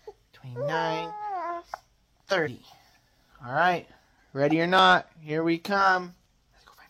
29, 30. All right, ready or not, here we come. Let's go find